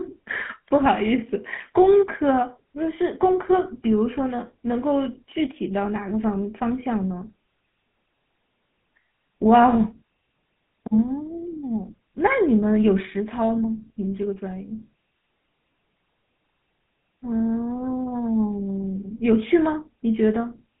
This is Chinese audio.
不好意思，工科那是工科，比如说呢，能够具体到哪个方方向呢？哇哦，哦，那你们有实操吗？你们这个专业？嗯，有趣吗？你觉得？